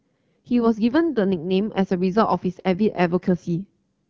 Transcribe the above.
he was given the nickname as a result of his avid advocacy